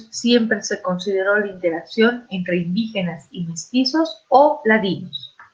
siempre se consideró la interacción entre indígenas y mestizos o ladinos.